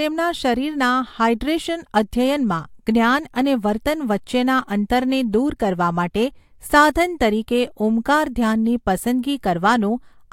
તેમના શરીરના હાઇડ્રેશન અધ્યયનમાં જ્ઞાન અને વર્તન વચ્ચેના અંતરને દૂર કરવા માટે સાધન તરીકે ઓમકાર ધ્યાનની પસંદગી કરવાનું